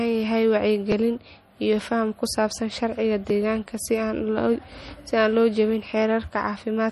yahay wacyigelin iyo faham ku saabsan sharciga deegaanka si aan loo jabin xeerarka caafimaadka